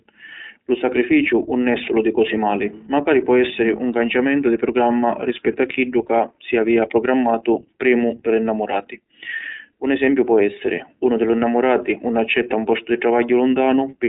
Lu sacrificiu ‘un è sulu di cosi mali, macari pò essiri un cangiamentu di programma rispettu a chiddu ca si avìa programmatu primu pi li nnamurati. Un esempiu pò essiri: Unu di li nnamurati ‘un accetta un postu di travagghiu luntanu, pi